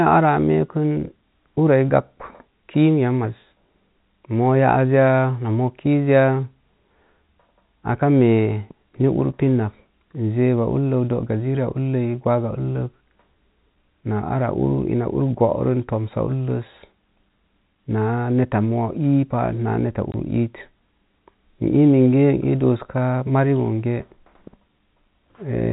ya urra ii gab kin yammas? Moo yaaz ya na moo kiz ya, aka me̱e ni ur pin nak, jeuwa ullol, dooga jirri ullei, gwaga ulləki naa arra ull, ina ur gooron tomsa ulles, naa netta moo ipa naa netta ur iit nee minge n ka doosika mari bonge